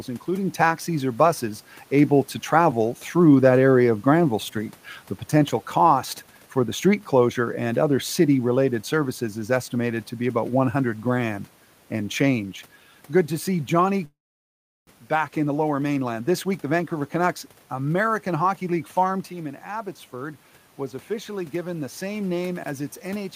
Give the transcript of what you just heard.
including taxis or buses, able to travel through that area of Granville Street. The potential cost for the street closure and other city related services is estimated to be about 100 grand and change. Good to see Johnny back in the lower mainland. This week, the Vancouver Canucks American Hockey League farm team in Abbotsford was officially given the same name as its NHL